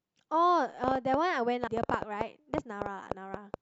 oh uh that one I went deer park right that's Nara Nara